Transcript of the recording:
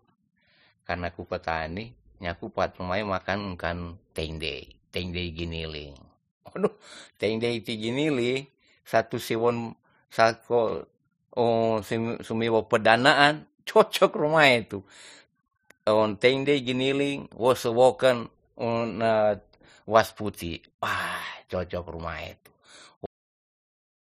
karna ku petani nyaku paat rumae makan kan tendei tindei giniling odo tendei ti ginili satu siwon sako o semi sumiwo pedanaan cocok rumae tu elon tendei giniling wos sewoken we na was putik ah cocok rumae tu tendei